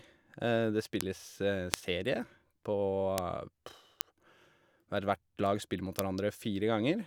Det spilles serie på hver Hvert lag spiller mot hverandre fire ganger.